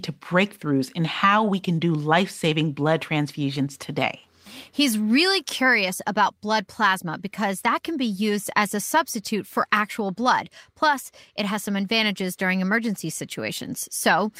to breakthroughs in how we can do life saving blood transfusions today. He's really curious about blood plasma because that can be used as a substitute for actual blood. Plus, it has some advantages during emergency situations. So,